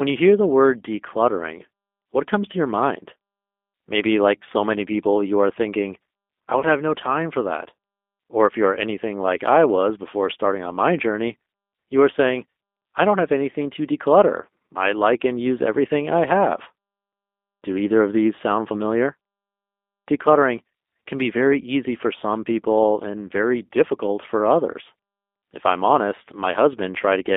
When you hear the word decluttering, what comes to your mind? Maybe, like so many people, you are thinking, I would have no time for that. Or if you are anything like I was before starting on my journey, you are saying, I don't have anything to declutter. I like and use everything I have. Do either of these sound familiar? Decluttering can be very easy for some people and very difficult for others. If I'm honest, my husband tried to get